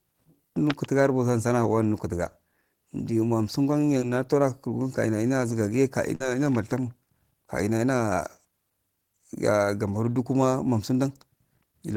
nukuta garba masana wara nutuga ndi wan sun ganyen natira kukun kaina ina zigage kaina ina maltan kaina ina gambaru dukuma nonsudo